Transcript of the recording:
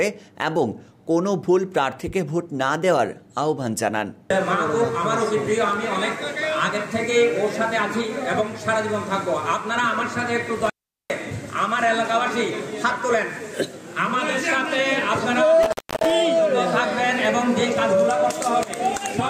এবং কোনো ভুল প্রার্থীকে ভোট না দেওয়ার আহ্বান জানান আমি অনেক আগের থেকে ওর সাথে আছি এবং সারা জীবন থাকবো আপনারা আমার সাথে একটু আমার এলাকাবাসী হাত তোলেন আমাদের সাথে আপনারা থাকবেন এবং যে কাজগুলো করতে হবে সব